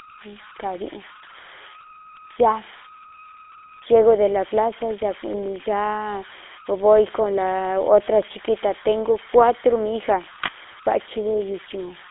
kādiuꞌun ñaa xegú de lā plasa ñak caa boicó la otra chi kíta tengu kuatrú mí ja váchi de ñuchiuun